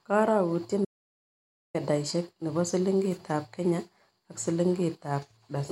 Karogutiet ne fedaisiek ne po siliingitap kenya ak silingiitap